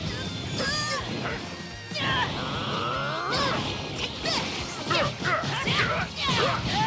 this!